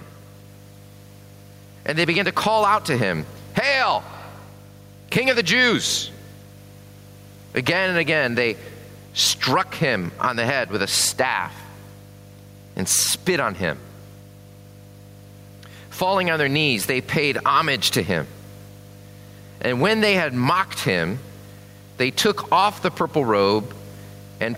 And they began to call out to him, Hail, King of the Jews! Again and again, they struck him on the head with a staff and spit on him. Falling on their knees, they paid homage to him. And when they had mocked him, they took off the purple robe and